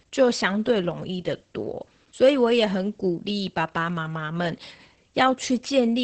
就相对容易的多，所以我也很鼓励爸爸妈妈们要去建立